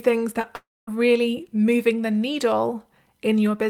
things that really moving the needle in your